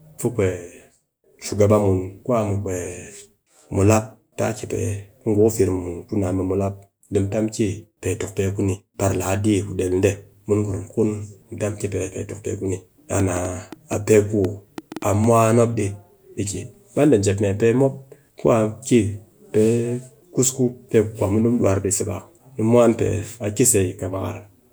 fi shugaba mun ku mulap, ta ki pe ngu ku fir mun ku nɨ a mulap, mu ta mu ki pe tokpe ku ni par ladi ku del, mun gurum kun mu ta muyy ki pe pe tokpe ku ni, daa naa a pe ku a mwan mop di ki bande jep mee pe mop ku a ki pe kus ku pe ku kwa mun di duwar di se bak, nu mu mwan pe, a ki se kaban